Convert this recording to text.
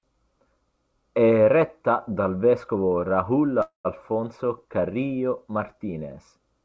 È retta dal vescovo Raúl Alfonso Carrillo Martínez.